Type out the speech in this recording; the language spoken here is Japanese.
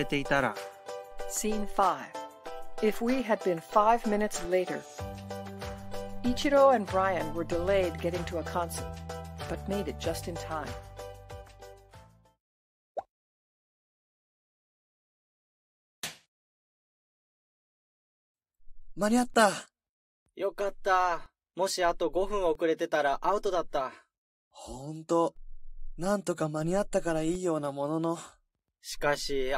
ていたら Scene 5 If we had been 5 minutes later Ichiro and Brian were delayed getting to a concert but made it just in time 間に合ったよかったもしあと5分遅れてたらアウトだったほんと、なんとか間に合ったからいいようなものの。しかし、